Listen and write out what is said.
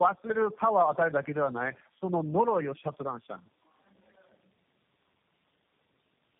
忘れるパワーを与えるだけではない。その呪いをシャットダウンした。